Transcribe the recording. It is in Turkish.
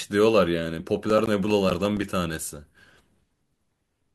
diyorlar yani. Popüler nebulalardan bir tanesi.